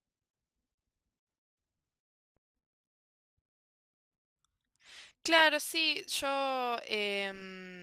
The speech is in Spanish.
Claro, sí, yo em,